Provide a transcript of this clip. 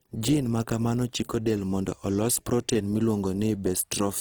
Gene ma kamano chiko del mondo olos protein miluongo ni bestrophin.